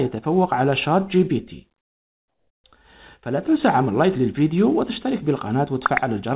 يتفوق على شات جي بي تي فلا تنسى عمل لايك للفيديو وتشترك بالقناة وتفعل